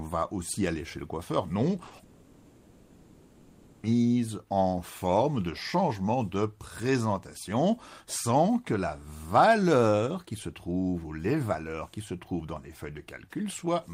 va aussi aller chez le coiffeur Non, mise en forme, de changement de présentation, sans que la valeur qui se trouve ou les valeurs qui se trouvent dans les feuilles de calcul soient